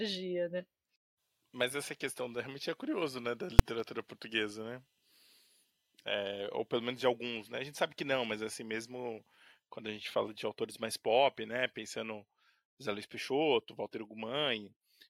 energia, né? Mas essa questão realmente é curioso, né? Da literatura portuguesa, né? É, ou pelo menos de alguns, né? A gente sabe que não, mas assim mesmo quando a gente fala de autores mais pop, né? Pensando Zé Luiz Peixoto, Walter Gumanyi,